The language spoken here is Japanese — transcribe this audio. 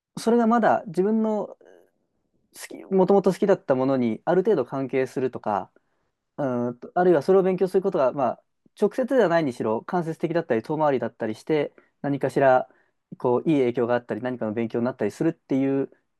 う、それがまだ自分の好き、もともと好きだったものにある程度関係するとか、うーんと、あるいはそれを勉強することが、まあ、直接ではないにしろ、間接的だったり、遠回りだったりして、何かしら、こう、いい影響があったり、何かの勉強になったりするっていう、